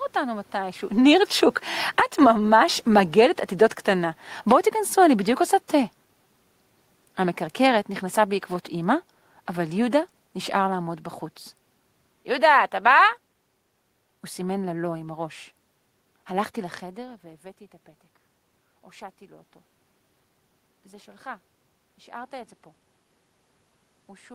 אותנו מתישהו. נירצ'וק, את ממש מגלת עתידות קטנה. בואו תיכנסו, אני בדיוק עושה תה. המקרקרת נכנסה בעקבות אימא, אבל יהודה נשאר לעמוד בחוץ. יהודה, אתה בא? הוא סימן לה לא עם הראש. הלכתי לחדר והבאתי את הפתק. הושעתי לו אותו. זה שלך, השארת את זה פה. הוא שוב